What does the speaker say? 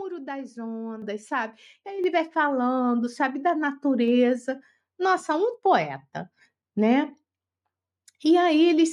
das ondas, sabe? E aí ele vai falando, sabe, da natureza. Nossa, um poeta, né? E aí eles